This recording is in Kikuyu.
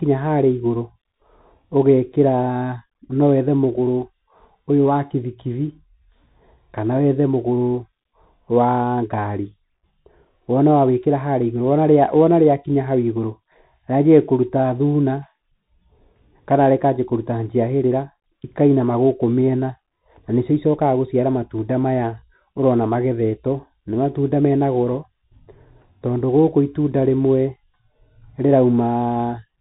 harĩa igũrũ ũgekĩra, no wethe mũgũrũ ũyũ wa kibikibi, kana wethe mũgũrũ wa ngaari, wona wa wĩkĩra harĩa igũrũ, wona rĩa wona rĩakinya hau igũrũ, rĩanjagia kũruta thuuna, kana rĩkanjia kũruta njiahĩrĩra, ikainama gũkũ mĩena, na nĩcio icokaga gũciara matunda maya ũrona magethetwo, nĩ matunda mena goro, tondũ gũkũ itunda rĩmwe rĩrauma